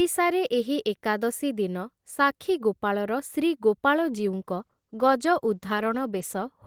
ଓଡ଼ିଶାରେ ଏହି ଏକାଦଶୀ ଦିନ ସାକ୍ଷୀଗୋପାଳର ଶ୍ରୀଗୋପାଳଜୀଉଙ୍କ ଗଜଉଦ୍ଧାରଣ ବେଶ